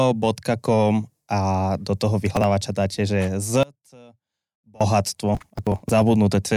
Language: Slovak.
slido.com a do toho vyhľadávača dáte, že ZC bohatstvo ako zabudnuté